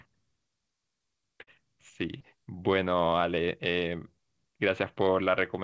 Sí. Bueno, Ale, eh, gracias por la